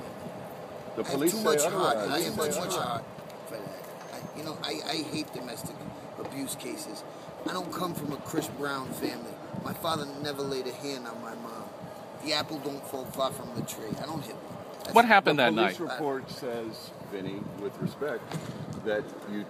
women. The police I have too much otherwise. heart. I have too much heart for that. I, you know, I, I hate domestic abuse cases I don't come from a Chris Brown family. My father never laid a hand on my mom. The apple don't fall far from the tree. I don't hit one. That's what happened that night? The police report says, Vinny, with respect, that you